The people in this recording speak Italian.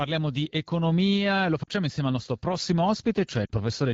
parliamo di economia e lo facciamo insieme al nostro prossimo ospite, cioè il professore di